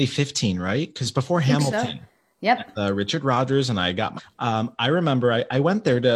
2015 right because before hamilton so. Yep. Uh, Richard Rodgers and I got um, I remember I, I, went there to,